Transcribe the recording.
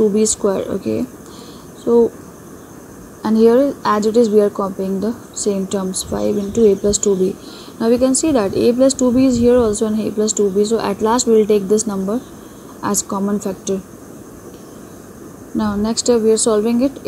2b square okay so and here as it is we are copying the same terms 5 into a plus 2b now we can see that a plus 2b is here also and a plus 2b so at last we will take this number as common factor now next step we are solving it